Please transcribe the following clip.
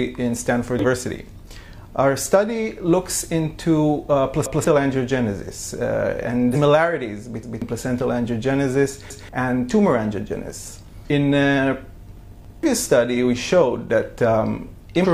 in Stanford University. Our study looks into uh, placental angiogenesis uh, and similarities between placental angiogenesis and tumor angiogenesis. In a uh, previous study, we showed that um, immature